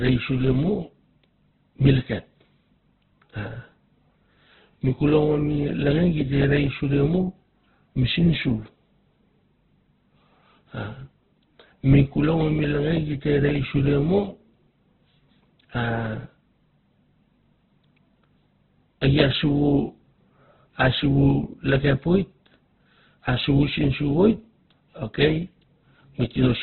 rei suria mo mi sinsu a mi kulou ma mi lengei git te rei suria mo mi sinsu a mi kulou ma mi lengei git te rei suria mo a e i a suvu lekep oit a suvu sinsu oit. Ok mi tino